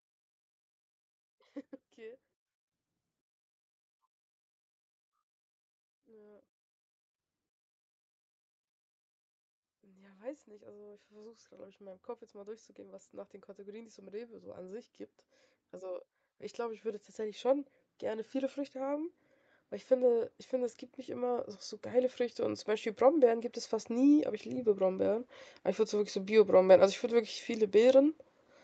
Okay. Ja. Ja, weiß nicht. Also ich versuche es, glaube ich, in meinem Kopf jetzt mal durchzugehen, was nach den Kategorien, die es im Rewe so an sich gibt. Also ich glaube, ich würde tatsächlich schon gerne viele Früchte haben. Aber ich finde, ich finde, es gibt nicht immer so, so geile Früchte. Und zum Beispiel Brombeeren gibt es fast nie, aber ich liebe Brombeeren. Aber ich würde so wirklich so Bio-Brombeeren. Also ich würde wirklich viele Beeren.